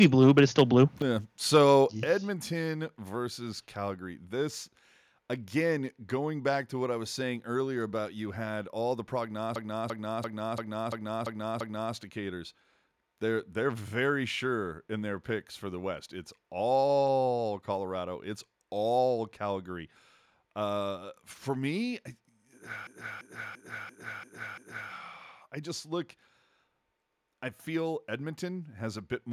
blue, but it's still blue. Yeah. So Edmonton versus Calgary. This again, going back to what I was saying earlier about you had all the prognosticators. They're they're very sure in their picks for the West. It's all Colorado. It's all Calgary. Uh, for me, I, I just look. I feel Edmonton has a bit